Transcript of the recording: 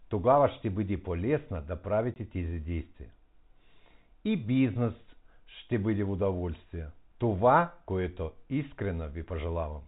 тогава ще бъде по-лесна да правите тези действия. И бизнес ще бъде в удоволствие. Това, което искрено ви пожелавам.